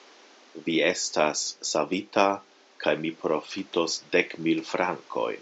Vi estas savita kaj mi profitos dek mil frankojn.